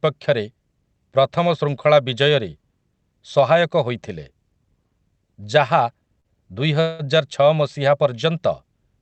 ବିପକ୍ଷରେ ପ୍ରଥମ ଶୃଙ୍ଖଳା ବିଜୟରେ ସହାୟକ ହୋଇଥିଲେ, ଯାହା ଦୁଇହଜାରଛଅ ମସିହା ପର୍ଯ୍ୟନ୍ତ